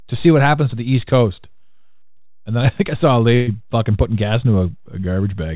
to see what happens to the East Coast. And then I think I saw a lady fucking putting gas into a, a garbage bag.